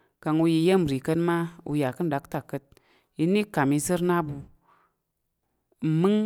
kang ɓu ya iya̱m nri ka̱t ma iya kang ɗaktak ka̱t. I na ikam-ìz; er na á ɓu. Mmung